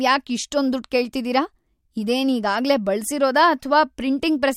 ನೀವ್ಯಾಕ್ ಇಷ್ಟೊಂದ್‌ ದುಡ್ಡ್‌ ಕೇಳ್ತಿದೀರ? ಇದೇನ್ ಈಗಾಗ್ಲೇ ಬಳ್ಸಿರೋದಾ ಅಥ್ವಾ ಪ್ರಿಂಟಿಂಗ್‌